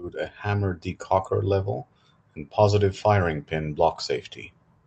a hammer decocker level and positive firing pin block safety.